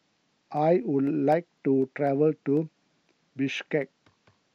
I would like to travel to Bishkek